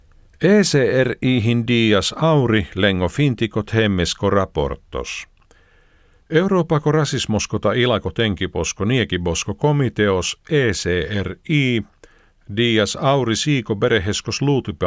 ECRIhin dias auri lengo fintikot hemmesko raportos. Euroopako rasismoskota ilako tenkiposko niekibosko komiteos ECRI, dias auri siiko bereheskos luutipa,